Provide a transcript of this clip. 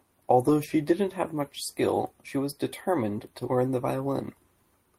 Although she didn't have much skill, she was determined to learn the violin.